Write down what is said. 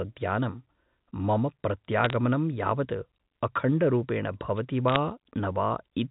तद्यानं मम प्रत्यागमनं यावत् अखण्डरूपेण भवति वा न वा